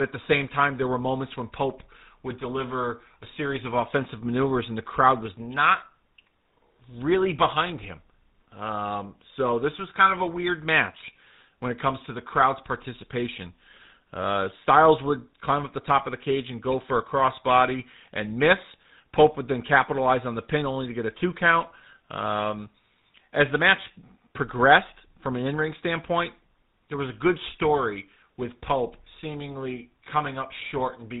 at the same time, there were moments when Pope would deliver a series of offensive maneuvers, and the crowd was not really behind him. Um, so this was kind of a weird match when it comes to the crowd's participation. Uh, Styles would climb up the top of the cage and go for a crossbody and miss. Pope would then capitalize on the pin only to get a two count. Um, as the match progressed from an in ring standpoint, there was a good story with Pope seemingly coming up short and being